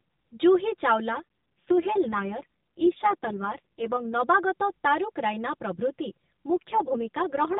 ଜୁହି ଚାୱଲା, ସୁହେଲ ନାୟର୍‌, ଈଶା ତଲ୍‌ୱାର ଏବଂ ନବାଗତ ତାରୁକ୍‌ ରାଇନା ପ୍ରଭୃତି ମୁଖ୍ୟ ଭୂମିକା ଗ୍ରହଣ